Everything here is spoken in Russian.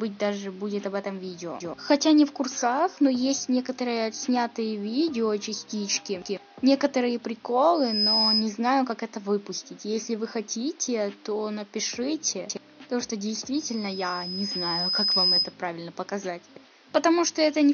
быть, даже будет об этом видео. Хотя не в курсах, но есть некоторые отснятые видео, частички, некоторые приколы, но не знаю, как это выпустить. Если вы хотите, то напишите, потому что действительно я не знаю, как вам это правильно показать. Потому что это не